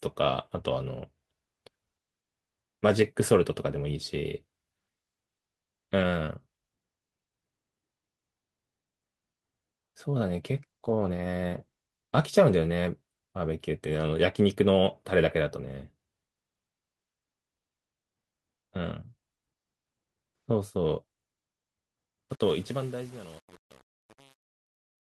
とか、あとあの、マジックソルトとかでもいいし。うん。そうだね。結構ね、飽きちゃうんだよね。バーベキューって、あの、焼肉のタレだけだとね。うん。そうそう。あと、一番大事なの忘れてたわ。炭、炭ない